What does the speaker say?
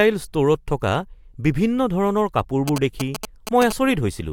ষ্ট’ৰত থকা বিভিন্ন ধৰণৰ কাপোৰবোৰ দেখি মই আচৰিত হৈছিলোঁ!